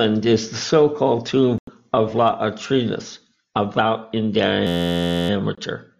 is the so-called tomb of L Atratinus, about in diameter.